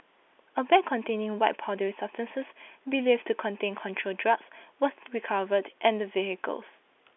a bag containing white powdery substances believed to contain controlled drugs was recovered in the vehicles